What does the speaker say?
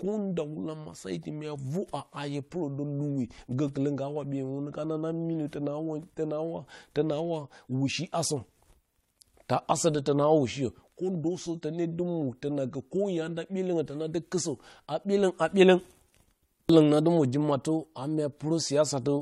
Kondawula faigu mua va ha hye purə də luwi, gokɨlə ngawa buelongyo wuu kanana minə tona wa tonawa tonawa ushi asə ta asə də tona ushiyə kondəsə tone demwi tono gə lə ya nda byelongyo tonadɨ vɨsə a byelong a byelong longu nə nadɨ mwo ji mattə a mya purə siyasa